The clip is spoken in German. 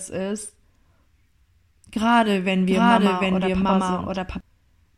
ist, gerade wenn wir Mama oder Papa sind